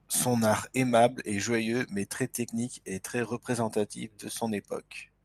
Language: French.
Son art aimable et joyeux mais très technique est très représentatif de son époque.